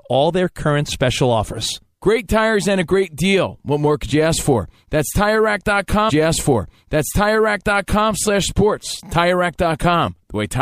all their current special offers. Great tires and a great deal. What more could you ask for? That's TireRack.com slash sports. TireRack.com, the way tire